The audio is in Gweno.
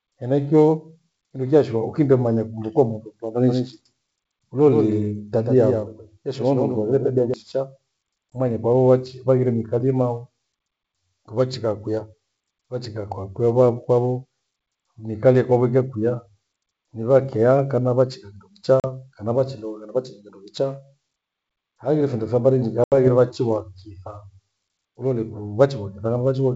Henaicho hendukyashighwa kukinde manya kumbukuo ya mukuvanishiti urolie tabia yakwe. Yashighwa ndu haghire tabia njiacha umanye kwao wachi, waghire mikalima oh! kuvachika kwiya wachikaa kwa wakwe avahu kwahu miikalie kwa wikie kuya nirakie aha kana vachika kindo kichaa. Kana vachilo, kana vachi kindo kichaa. Haghire findo vya mbari nji- kwavaairwe vachuwa kithaa, uende kuvachua kithanga wejuma